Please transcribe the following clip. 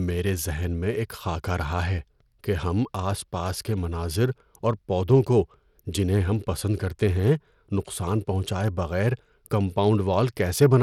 میرے ذہن میں ایک خاکہ رہا ہے کہ ہم آس پاس کے مناظر اور پودوں کو، جنہیں ہم پسند کرتے ہیں، نقصان پہنچائے بغیر کمپاؤنڈ وال کیسے